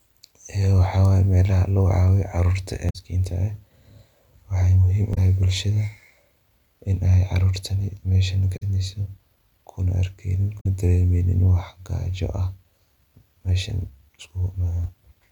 Waxaa waay meelaha logu caawiyo caruurta maskiinta ah. Waxay muhiim tahay bulshada in ay caruurtani meeshan ka faideysanayso, kuna arkeynin, dareemeynin wax gaajo ah meeshan isku yimaadaan.